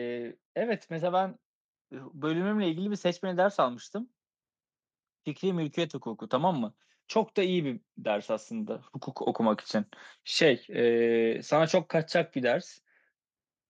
evet mesela ben e, bölümümle ilgili bir seçmeli ders almıştım. Fikri mülkiyet hukuku tamam mı? Çok da iyi bir ders aslında hukuk okumak için. Şey e, sana çok kaçacak bir ders.